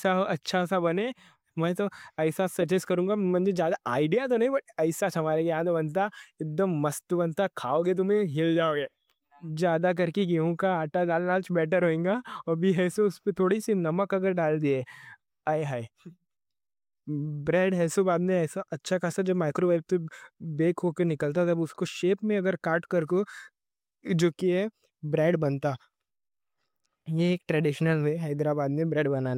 ہو، اچھا سا بنے۔ میں تو ایسا سجیس کروں گا، مجھے زیادہ آئیڈیا تو نہیں، پر ایسا ہمارے یہاں تو بنتا، ادھم مستو بنتا۔ کھاؤ گے تم ہل جاؤ گے۔ زیادہ کرکی گہوں کا آٹا ڈالنا، جیسے بیٹر ہوئیں گا۔ ابھی ایسے اس پر تھوڑی سی نمک اگر ڈال دیے، بعد میں جب مائیکروویو تو بیک ہو کے نکلتا، تب اس کو شیپ میں اگر کٹ کر کو، جو کی ہے بریڈ بنتا۔ یہ ایک ٹریڈیشنل وے، حیدرآباد میں بریڈ بنانے